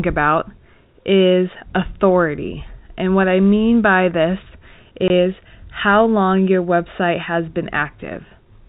about is authority. And what I mean by this is how long your website has been active.